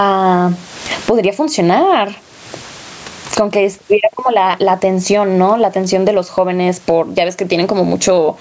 podría funcionar con que estuviera como la, la atención, ¿no? La atención de los jóvenes por, ya ves que tienen como mucho